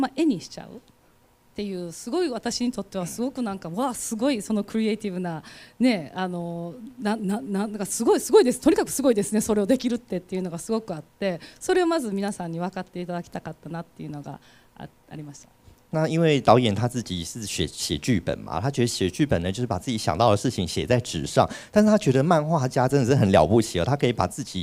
ま絵にしちゃう。っていうすごい私にとってはすごくなんかわあすごいそのクリエイティブなねあのなななんかすごいすごいですとにかくすごいですねそれをできるってっていうのがすごくあってそれをまず皆さんに分かっていただきたかったなっていうのがあありました。那因为导演他自己是写写剧本嘛，他觉得写剧本呢就是把自己想到的事情写在纸上，但是他觉得漫画家真的是很了不起哦，他可以把自己